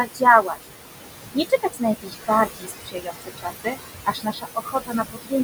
działać. Nie czekać na jakieś bardziej sprzyjające czasy, aż nasza ochota na podjęcie